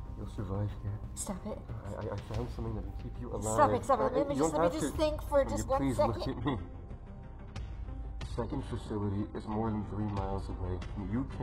You'll survive here. Stop it. I, I, found something that will keep you alive. Stop it, stop it. Uh, let me just, let me just think for just one please second. Please look at me. Second facility is more than three miles away. You